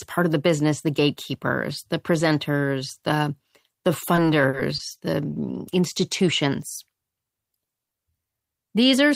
part of the business the gatekeepers the presenters the the funders the institutions these are